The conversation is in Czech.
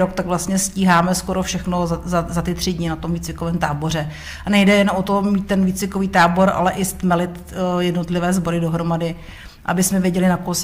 rok, tak vlastně stíháme skoro všechno za, za, za ty tři dny na tom výcvikovém táboře. A nejde jen o to mít ten výcvikový tábor, ale i stmelit eh, jednotlivé sbory dohromady aby jsme věděli, na koho si